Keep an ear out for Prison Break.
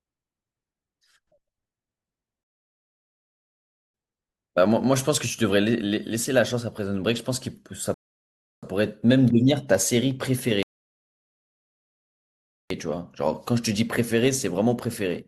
Bah, moi, moi, je pense que tu devrais la- la- laisser la chance à Prison Break. Je pense que ça pourrait même devenir ta série préférée, tu vois. Genre, quand je te dis préférée, c'est vraiment préférée.